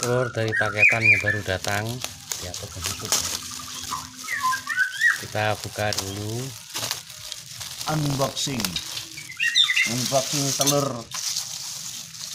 telur dari paketan yang baru datang ya kita buka dulu unboxing unboxing telur